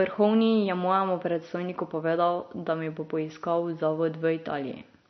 Vrhovni je mojemu predstojniku povedal, da mi bo poiskal zavod v Italiji.